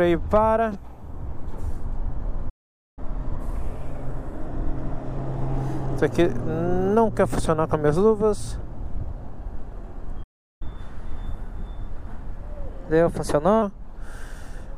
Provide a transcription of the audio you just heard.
freio para. Isso aqui não quer funcionar com as minhas luvas. Deu, funcionou.